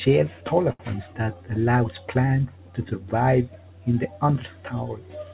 shade tolerance that allows plants to survive in the understory.